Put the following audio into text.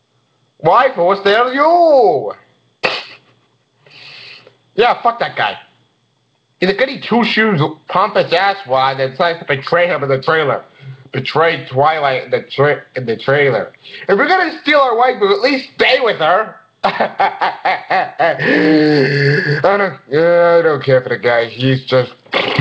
why poster you? yeah, fuck that guy. He's a goody two shoes pompous asswad that decides to betray him in the trailer. Betray Twilight in the, tra in the trailer. If you're gonna steal our wife, at least stay with her. I don't. Yeah, I don't care for the guy. He's just.